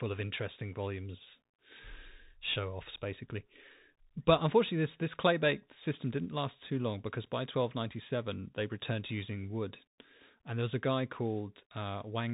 of interesting volumes, show-offs, basically. But unfortunately, this this clay baked system didn't last too long because by 1297 they returned to using wood and there was a guy called uh, Wang